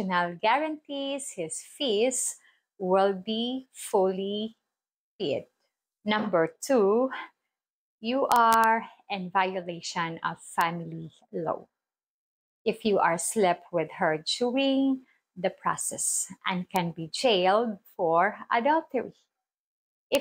guarantees. His fees will be fully paid. Number two, you are in violation of family law. If you are slept with her during the process and can be jailed for adultery.